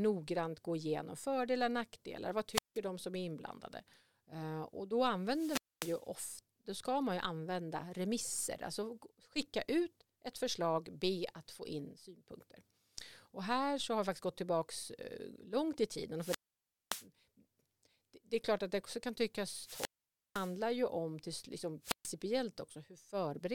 noggrant gå igenom fördelar, och nackdelar, vad de som är inblandade. Eh, och då använder ofta, då ska man ju använda remisser, alltså skicka ut ett förslag, be att få in synpunkter. Och här så har jag faktiskt gått tillbaks eh, långt i tiden det är klart att det också kan tyckas ju om till, liksom, principiellt också hur förbereder